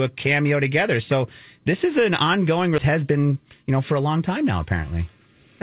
a cameo together. So this is an ongoing has been, you know, for a long time now apparently. I